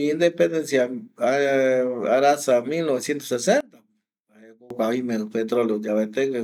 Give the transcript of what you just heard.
independencia ˂hesitation˃ arasa mil novecientos sesentape jae jokua oime petroleo yavaetegue